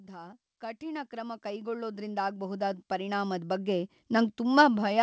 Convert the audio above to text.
ಕಠಿಣ ಕ್ರಮ ಕೈಗೊಳ್ಳೋದ್ರಿಂದಾಗ್ಬಹುದಾದ್ ಪರಿಣಾಮದ್ ಬಗ್ಗೆ ನಂಗ್ ತುಂಬಾ ಭಯ